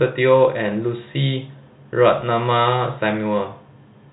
Se Teo and Lucy Ratnammah Samuel